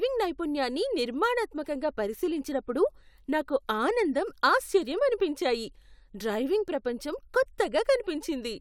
నైపుణ్యాన్ని నిర్మాణాత్మకంగా పరిశీలించినప్పుడు నాకు ఆనందం, ఆశ్చర్యం అనిపించాయి. డ్రైవింగ్ ప్రపంచం కొత్తగా కనిపించింది.